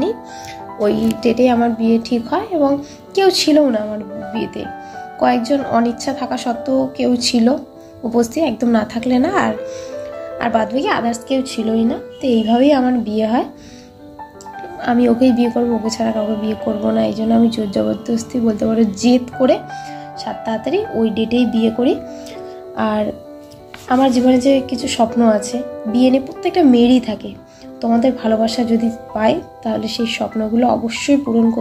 ওই ডেটেই আমার বিয়ে ঠিক হয় এবং কেউ ছিলও না আমার বিয়েতে কয়েকজন অনিচ্ছা থাকা সত্ত্বেও কেউ ছিল উপস্থিত একদম না থাকলে না আর আর বাদ বাকি আদার্স কেউ ছিলই না তো এইভাবেই আমার বিয়ে হয় আমি ওকেই বিয়ে করবো ওকে ছাড়া কাউকে বিয়ে করবো না এই জন্য আমি জোর জবরদস্তি বলতে পারো জেদ করে সাত তাড়াতাড়ি ওই ডেটেই বিয়ে করি আর আমার জীবনে যে কিছু স্বপ্ন আছে বিয়ে নিয়ে প্রত্যেকটা মেয়েরই থাকে তোমাদের ভালোবাসা যদি পাই তাহলে সেই স্বপ্নগুলো অবশ্যই পূরণ